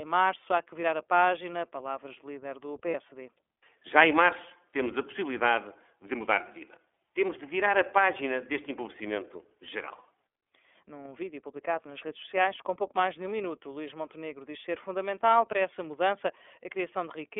março, há que virar a página. Palavras do líder do PSD. Já em março, temos a possibilidade de mudar de vida. Temos de virar a página deste empobrecimento geral. Num vídeo publicado nas redes sociais, com pouco mais de um minuto, Luís Montenegro diz ser fundamental para essa mudança a criação de